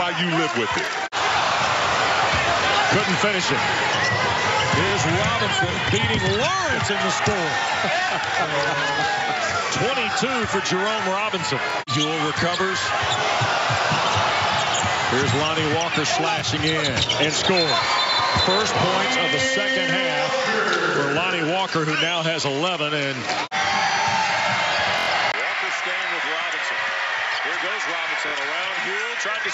why you live with it. Couldn't finish it. Here's Robinson beating Lawrence in the score. 22 for Jerome Robinson. Huell recovers. Here's Lonnie Walker slashing in and scores. First points of the second. Walker, who now has 11. And Walker staying with Robinson. Here goes Robinson around. Hill tried to scoop